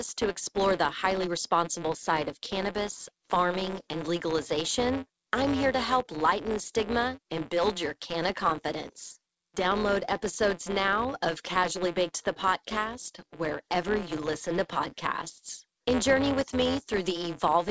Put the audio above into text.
to explore the highly responsible side of cannabis, farming, and legalization, I'm here to help lighten the stigma and build your canna confidence. Download episodes now of Casually Baked the Podcast wherever you listen to podcasts and journey with me through the evolving